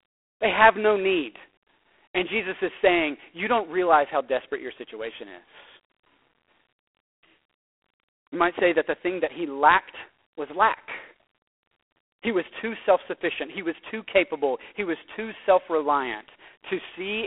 they have no need. And Jesus is saying, You don't realize how desperate your situation is. We might say that the thing that he lacked was lack. He was too self sufficient. He was too capable. He was too self reliant to see